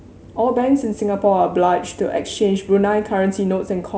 all banks in Singapore are obliged to exchange Brunei currency notes and